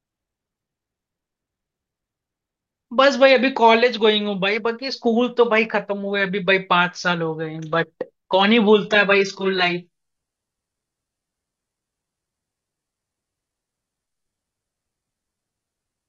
बस भाई अभी कॉलेज गोइंग हूँ भाई बाकी स्कूल तो भाई खत्म हुए अभी भाई पांच साल हो गए बट कौन ही भूलता है भाई स्कूल लाइफ